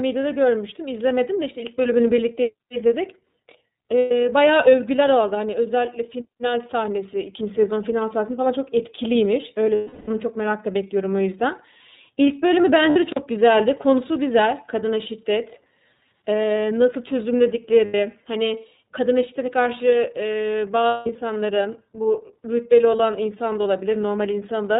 medyada görmüştüm. İzlemedim de işte ilk bölümünü birlikte izledik. E, bayağı övgüler aldı. Hani özellikle final sahnesi, ikinci sezon final sahnesi falan çok etkiliymiş. Öyle Onu çok merakla bekliyorum o yüzden. İlk bölümü bence de çok güzeldi. Konusu güzel. Kadına şiddet. e, nasıl çözümledikleri, hani kadına şiddete karşı e, bazı insanların, bu rütbeli olan insan da olabilir, normal insan da